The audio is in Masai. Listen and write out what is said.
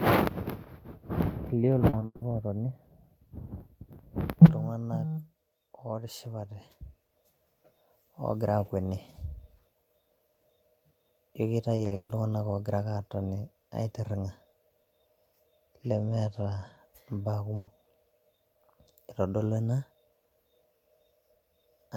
Elio iltung`anak ootoni i`ltung`anak ootishipate oogira aakweni keitayu ake iltung`anak oogira ake atoni aitirring`a nemeeta mbaa kumok, eitodolu ena